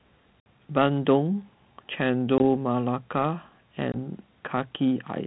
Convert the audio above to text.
Bandung Chendol Melaka and Kaki Ayam